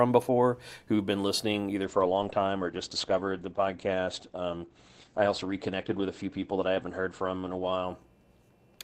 from before who've been listening either for a long time or just discovered the podcast. Um, I also reconnected with a few people that I haven't heard from in a while